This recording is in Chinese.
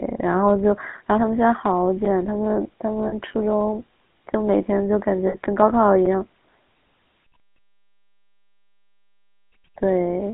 然后就，然后他们现在好卷，他们他们初中就每天就感觉跟高考一样。对，